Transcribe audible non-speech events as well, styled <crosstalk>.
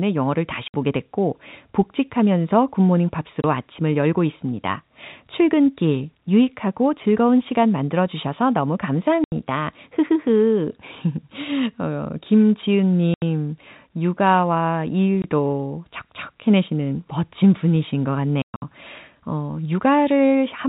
영어를 다시 보게 됐고 복직하면서 굿모닝 팝스로 아침을 열고 있습니다. 출근길 유익하고 즐거운 시간 만들어 주셔서 너무 감사합니다. 흐흐흐. <laughs> 어, 김지은 님. 육아와 일도 척척 해내시는 멋진 분이신 것 같네요. 어, 육아를